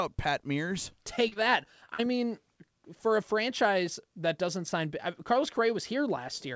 out, Pat Meares. Take that. I mean, for a franchise that doesn't sign, Carlos Correa was here last year